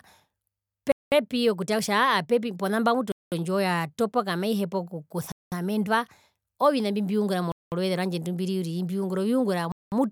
pepi okutaa kutja aahaa pona mba mutu ondjiwo yatopoka maiso kusamendwa oovina mbmbiungura moruveze rwandje ndumbiri uriri mbiungura oviungura mutu